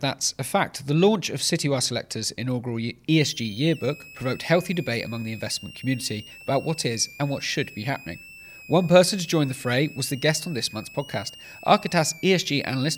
that's a fact. The launch of Citywire Selector's inaugural ESG yearbook provoked healthy debate among the investment community about what is and what should be happening. One person to join the fray was the guest on this month's podcast. Architas ESG analyst